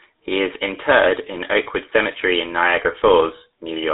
He is interred in Oakwood Cemetery in Niagara Falls, New York.